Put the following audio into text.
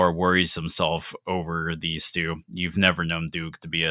worries himself over these two. You've never known Duke to be a